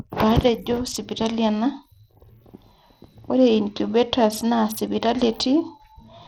paatejo sipitali ena ore incubators naa sipitali etii